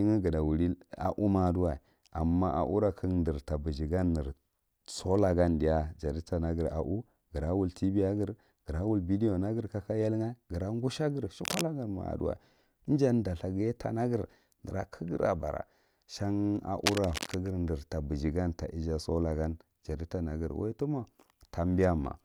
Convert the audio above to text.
kiga ga ta wuri a u ma a ɗuwai amma a u ra ka ga are tabege gan her sola gan tiya ja tika nan a u gira wual tv ya gir, gira wul beɗdian fir kaka yalgha gira gushe shekolla gir ma aduwa ijar dathga ghiye ta ma gir gira ka gara bawa shan a u ra kagree ɗre ta beji gan ta ija sola gan jati ta hare, wa tumo tambi yanmo